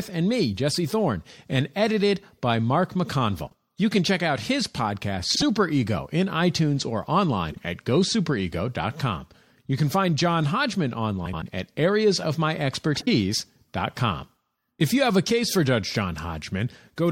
and me, Jesse Thorn, and edited by Mark McConville. You can check out his podcast, Super Ego, in iTunes or online at gosuperego.com. You can find John Hodgman online at areasofmyexpertise.com. If you have a case for Judge John Hodgman, go